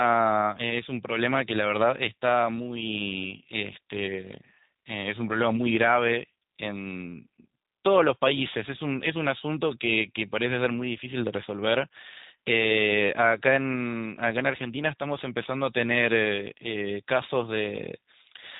problema, eh, es un problema que la verdad está muy, este, eh, es un problema muy grave en todos los países. Es un, es un asunto que, que parece ser muy difícil de resolver. Eh, acá en, acá en Argentina estamos empezando a tener eh, eh, casos de,